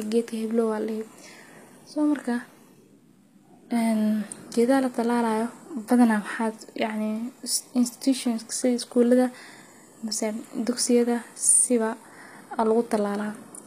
geedki heblow a ladihi so marka e geedaha latalalaayo badana maxa institution sida skuulada, Dugsiyada, siba a lagu talala,